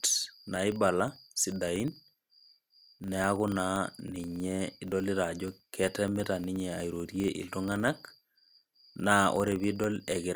sidain naibala sidain, neaku naa ninye idolita ajo ketemita ninye airorue iltung'anak naa ore pee idol egira